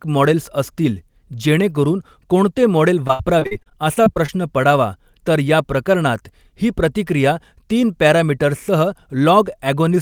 models असतील जेणेकरुन कोणते मॉडेल वापरावे असा प्रश्न पडावा तर या प्रकरणात ही प्रतिक्रिया तीन पॅरामीटर्ससह लॉग ॲगोनिस्ट